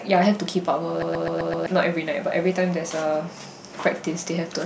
yea have to keep up lor like not every night but every time that's a practice they have to